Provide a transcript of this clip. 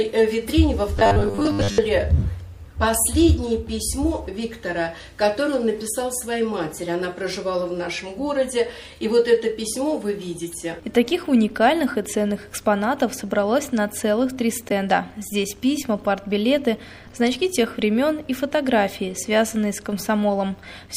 э, витрине во второй выложили Последнее письмо Виктора, которое он написал своей матери. Она проживала в нашем городе, и вот это письмо вы видите. И таких уникальных и ценных экспонатов собралось на целых три стенда. Здесь письма, партбилеты, значки тех времен и фотографии, связанные с комсомолом. Все